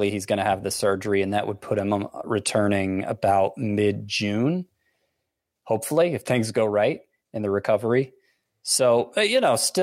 he's going to have the surgery, and that would put him um, returning about mid June, hopefully, if things go right in the recovery. So uh, you know,